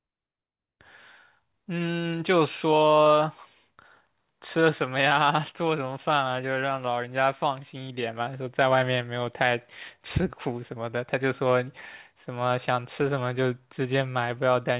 嗯，就说吃了什么呀，做什么饭啊，就是让老人家放心一点嘛。说在外面没有太吃苦什么的，他就说什么想吃什么就直接买，不要担